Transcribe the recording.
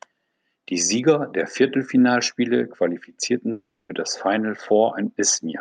Die Sieger der Viertelfinalspiele qualifizierten das Final Four in Izmir.